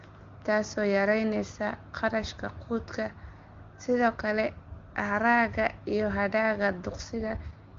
taasoo yareynaysa kharashka quudka. Sidoo kale, haragga iyo hadhaaga duqsiga